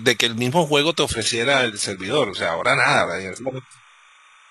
de que el mismo juego te ofreciera el servidor, o sea, ahora nada, en ese momento